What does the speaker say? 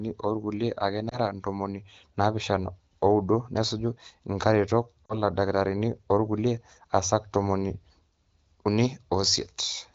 orkulie ake nera ntomoni naapishana ooudo nesuju inkaretok ooldakitarini orkulie aasak tomoniuni oisiet